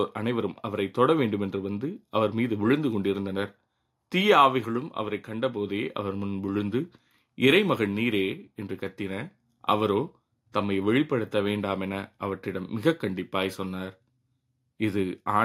அனைவரும் அவரை தொட வேண்டும் என்று வந்து அவர் மீது விழுந்து கொண்டிருந்தனர் தீய ஆவிகளும் அவரை கண்டபோதே அவர் முன் விழுந்து இறைமகள் நீரே என்று கத்தின அவரோ தம்மை வெளிப்படுத்த வேண்டாம் என அவற்றிடம் மிக கண்டிப்பாய் சொன்னார் இது